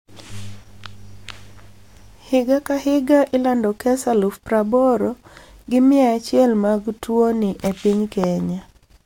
Higa kahiga ilando kes aluf praboro gi mia achiel mag tuoni epiny Kenya.